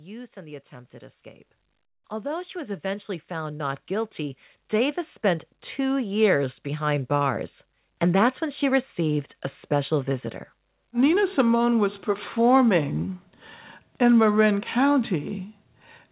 used in the attempted escape. Although she was eventually found not guilty, Davis spent two years behind bars, and that's when she received a special visitor. Nina Simone was performing in Marin County